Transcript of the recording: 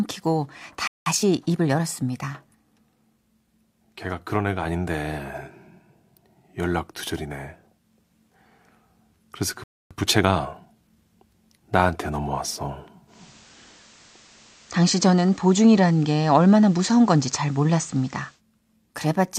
삼키고 다시 입을 열었습니다. 걔가 그런 애가 아닌데 연락 두절이네. 그래서 그 부채가 나한테 넘어왔어. 당시 저는 보증이라는 게 얼마나 무서운 건지 잘 몰랐습니다. 그래봤자